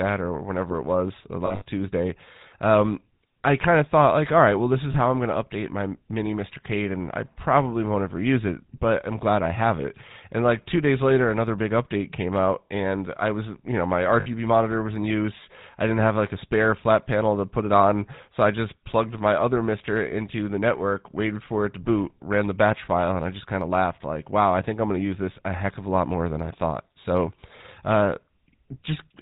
that, or whenever it was, uh, last Tuesday, um, I kind of thought like, all right, well, this is how I'm going to update my mini MiSTercade, and I probably won't ever use it, but I'm glad I have it. And like two days later, another big update came out, and I was, you know, my RGB monitor was in use. I didn't have like a spare flat panel to put it on, so I just plugged my other Mister into the network, waited for it to boot, ran the batch file, and I just kind of laughed like, wow, I think I'm going to use this a heck of a lot more than I thought. So, uh, just